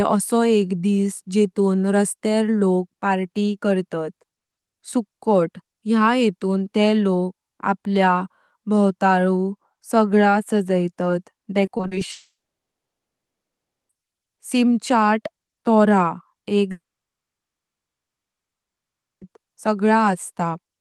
असा एक दिवस जेतून रस्त्यार लोक पार्टी करतात। सुक्कोत: या जेतून ते लोक आपल्या भोवताळु सगळा सजायीतात, डेकोरेशन सिमखत तोराह: एक संगळा असता।